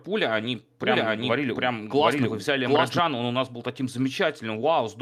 Ливерпуля, они прям говорили, классно, вы взяли Эмре Джана, он у нас был таким замечательным, вау,